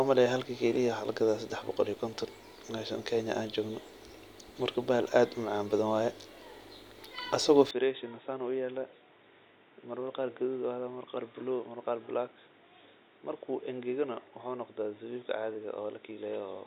u maleyaa halka kiil waxaa lagadaa sedax boqol iyo konton meeshan keenya aan joogno. Marka bahal aad u macaan badan waay. Asigo fresh eh saan uu uyala, marmar qaar qaduud uu ahada, marmar qaar blue, marmar qaar black. Marka uu engagana, waxuu noqdaa zabiib caadiga eh oo la kiileeyo oo